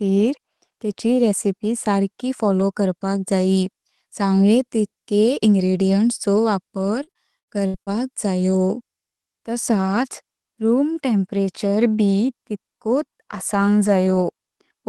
खातीर तेची रेसिपी सर्की फॉलो करपाक जायी, संगले तीतके इंग्रीडियेण्ट्स चो वापार करपाक जयो। तशाच रूम टेंपरेचर ब ठीकट असंक जयो,